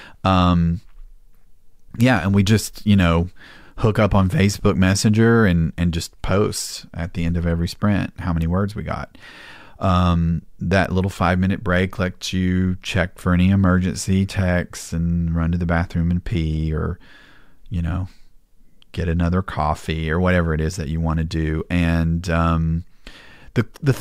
Um, yeah, and we just, you know, hook up on Facebook Messenger and, and just post at the end of every sprint how many words we got. Um, that little five minute break lets you check for any emergency texts and run to the bathroom and pee or, you know, get another coffee or whatever it is that you want to do. And, um, the the